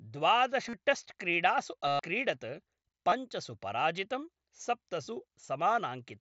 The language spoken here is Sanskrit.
द्वादश टेस्ट्क्रीडासु अक्रीडत्, पञ्चसु पराजितं, सप्तसु समानाङ्कितम्।